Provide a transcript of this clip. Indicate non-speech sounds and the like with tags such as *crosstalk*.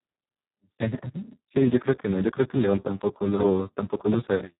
*laughs* Sí, yo creo que no. Yo creo que el león tampoco lo, tampoco lo usaría,